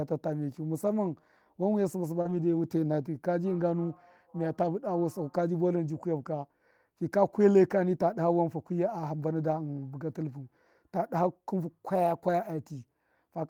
ta taa ma wutu, musamman wan wṫya sṫbṫ sṫba mide wute ṫna ltṫn naka gwugwaya vṫda vuwa saku ṫna ltṫn fa kwa kuya wuta doo ltṫn ka ta daha wan arotake dṫ kuyusṫ ta daha kunfu kwaya kwaya atṫ, tuma